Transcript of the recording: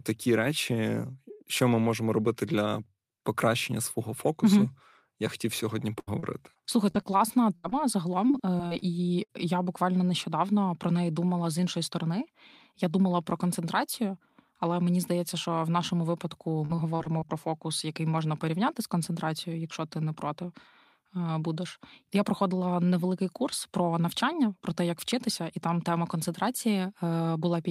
такі речі що ми можемо робити для покращення свого фокусу. Я хотів сьогодні поговорити. Слухай, це класна тема загалом, е, і я буквально нещодавно про неї думала з іншої сторони. Я думала про концентрацію, але мені здається, що в нашому випадку ми говоримо про фокус, який можна порівняти з концентрацією, якщо ти не проти е, будеш. Я проходила невеликий курс про навчання, про те, як вчитися, і там тема концентрації е, була